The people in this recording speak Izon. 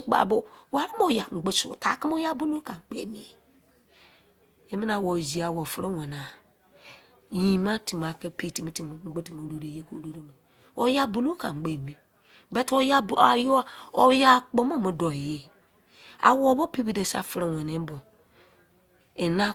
gba bo ware me oyah mo kpo suwo, tare-kumo oyah bulou ke mi emene owo ziya owo fere wene yan yein ma timi ake peti petimi timi iye ke ororo mene oyah bulou ka ma mi but oyah akpo me o mo dou e owobo pepi deseri ferewene mo ena